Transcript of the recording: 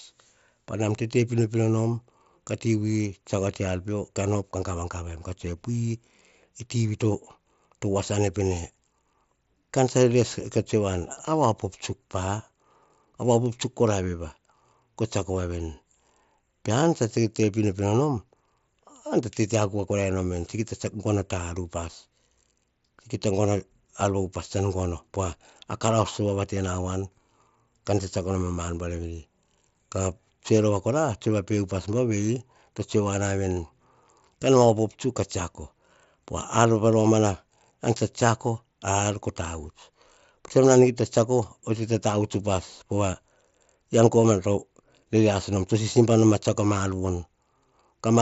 panan tete pinopino nom, ka te tivui tsiako te ar pio, kan op ka gavagava em. 'I' e tivi to voasane pene. Kam tsa res ka tsiako voani, a va opop tsuk pa, va opop tsuk kora vei va, ka tsiako voa veni. Pean tsa tete pinopino nom, tete akuk voa korai nom veni, tsa kita gono ta ar upas. Kita gono ta ar upas, pova karaus to vava te na voan pa ma ar buar veri. Tsoe rova kora tsoe va pe upas, to tsoe voana veni. Kan va opop tsuk ka tsiako, po ar pa romana, ean tsa tsiako ar ko tavuts. Taim nan kita tsiako, oyia tsa kita tavuts upas. Pova, ean komana to rereats nom, to sisiba nom pa tsiako a ma ar vori. Ka ma